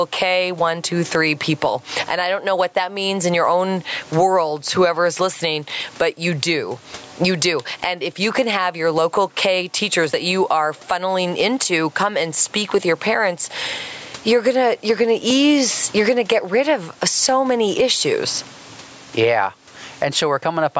K123 people. And I don't know what that means in your own worlds, whoever is listening, but you do. You do. And if you can have your local K teachers that you are funneling into come and speak with your parents, you're going to you're going to ease you're going to get rid of so many issues. Yeah. And so we're coming up